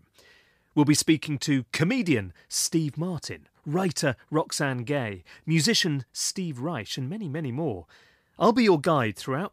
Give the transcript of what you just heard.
We'll be speaking to comedian Steve Martin, writer Roxane Gay, musician Steve Reich, and many, many more. I'll be your guide throughout